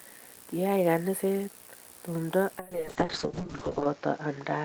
Kiyay kaniset tumdo ab ketar sukul kobato amndaet